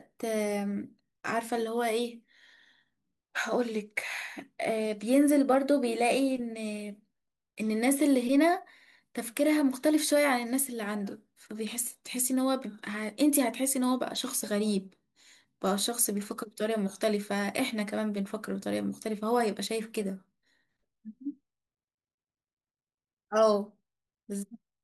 آم، عارفة اللي هو ايه هقولك آه، بينزل برضو بيلاقي ان ان الناس اللي هنا تفكيرها مختلف شوية عن الناس اللي عنده فبيحس تحسي ان هو بيبقى ه- انتي هتحسي ان هو بقى شخص غريب بقى شخص بيفكر بطريقة مختلفة احنا كمان بنفكر بطريقة مختلفة هو هيبقى شايف كده اه بالظبط